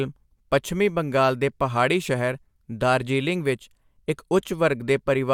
ਪੱਛਮੀ ਬੰਗਾਲ ਦੇ ਪਹਾੜੀ ਸ਼ਹਿਰ ਦਾਰਜੀਲਿੰਗ ਵਿੱਚ ਇੱਕ ਉੱਚ ਵਰਗ ਦੇ ਪਰਿਵਾਰ